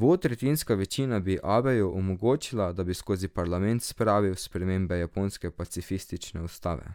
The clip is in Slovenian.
Dvotretjinska večina bi Abeju omogočila, da bi skozi parlament spravil spremembe japonske pacifistične ustave.